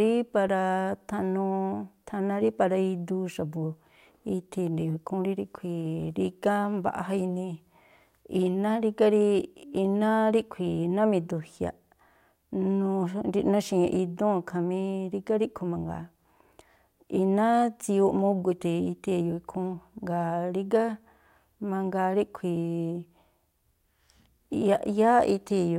rí para thanuu thana rí para iduu xa̱bu̱ ithii̱ nde̱yo̱o̱ ikhúún, rí ríꞌkhui̱ rígá mbaꞌja inii iná, rígá rí iná ríꞌkhui̱ iná mi̱du̱jia̱ꞌ, nuxi̱ñi̱ꞌ idúu̱n khamí rígá ríꞌkhui̱ mangaa, iná tsiyuuꞌ mugu̱ ithii ithii̱ e̱yo̱o̱ ikhúún. Jngáa̱ rígá mangaa ríꞌkhui̱ yaꞌyááꞌ ithii̱ e̱yo̱o̱